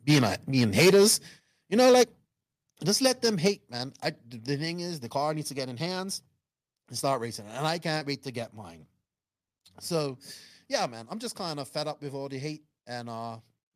being a, being haters, you know, like just let them hate, man. I, the thing is, the car needs to get in hands and start racing, and I can't wait to get mine. So, yeah, man, I'm just kind of fed up with all the hate, and uh,